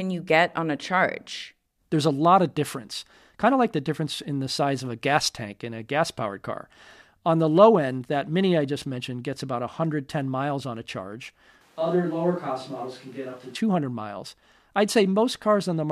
you get on a charge? There's a lot of difference, kind of like the difference in the size of a gas tank in a gas powered car. On the low end, that Mini I just mentioned gets about 110 miles on a charge. Other lower cost models can get up to 200 miles. I'd say most cars on the